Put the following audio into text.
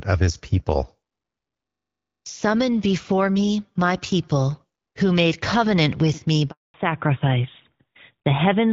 of his people. Summon before me my people, who made covenant with me by sacrifice. The heavens